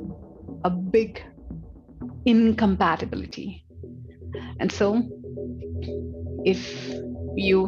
a big incompatibility. And so, if you